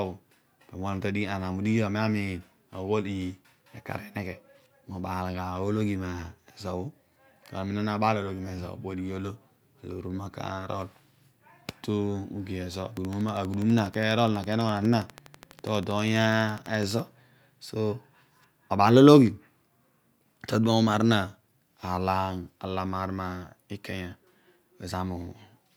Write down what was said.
na kerol kenugho na zina te edoony ezo so, obaalologhi ta duma bho umar zina bho aar olo ala maar ma, mikanya pezo ami